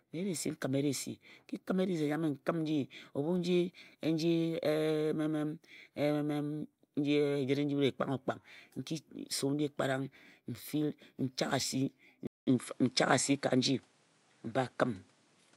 Mme eresi n kǝma eresi ejame n kǝm nji ebhu nji ejire nji wut e kpanghe okpang n ku su nji kparang n chak asi ka nji mba kǝm